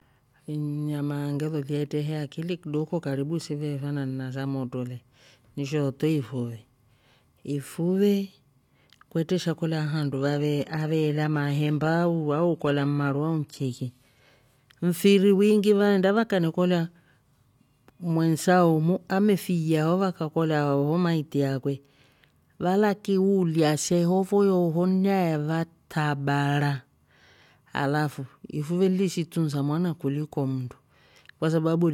Imnyama ngelolia etre he akili kidoko karibu si verana na samotru le ni shooto ifuve. ifuve kwetre shakola handu ave- avela mahemba au- au nkolya ni maru au nchiki mfiri weengi veenda vakanekolya mwensao umu amefiiya ho vakakolya ho maiti yakwe valakiiulya se hofo oho naeva tabara, alafu! Ifuve leeshi itunsa mwana kuliko mndu kwa sababu